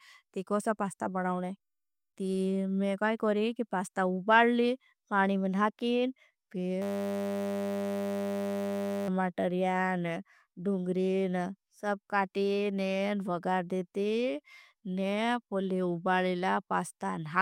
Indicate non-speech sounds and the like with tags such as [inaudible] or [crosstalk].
[hesitation] पास्ता बड़ाओने ती मैं कोहे कोई कोई। पास्ता उबाले पानी में हाकेन फिर टमाटर्या [hesitation] डुंग्रीन सब काटेन वगार देते ने। पुर्या उबाले ला पास्ता नहाँ